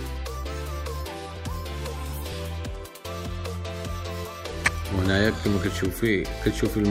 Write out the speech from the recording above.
هنايا كما كتشوفي كتشوفي